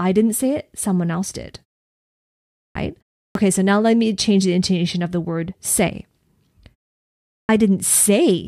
I didn't say it, someone else did. Right? Okay, so now let me change the intonation of the word say. I didn't say